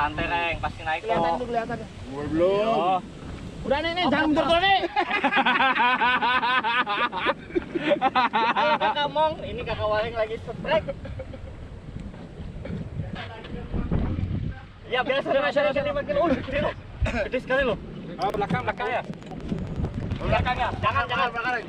Santai, Reng, pasti naik kok. Kelihatan iya. tuh kelihatan. Gue belum. Udah nih, nih, jangan bentar-bentar nih kakak mong, ini kakak waling lagi setrek. Ya biasa masyarakat ini makin udah gede loh. sekali loh. Oh, belakang belakang ya. Belakang oh, ya. Jangan jangan belakang.